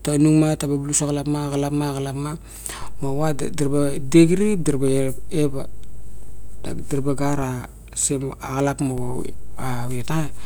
ta ba bulus a xalap ma axalap ma axalap ma- ma va dir ba di cirip dir ba eva dir ba gara sem axalap moa a vet a